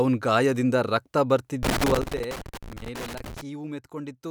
ಅವ್ನ್ ಗಾಯದಿಂದ ರಕ್ತ ಬರ್ತಿದ್ದಿದ್ದೂ ಅಲ್ದೇ ಮೇಲೆಲ್ಲ ಕೀವು ಮೆತ್ಕೊಂಡಿತ್ತು.